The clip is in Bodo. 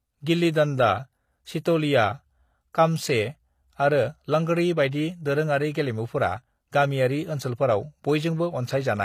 गिल्ली डन्डा, सितोलिया, काम्चे आरो लंगड़ी बायदि दोरोङारि गेलेमुफोरा गामियारि ओनसोलफोराव बयजोंबो अनसाय